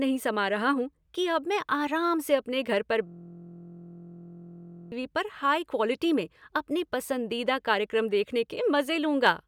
नहीं समा रहा हूँ कि अब मैं आराम से अपने घर पर टीवी पर हाई क्वालिटी में अपने पसंदीदा कार्यक्रम देखने के मज़े लूँगा।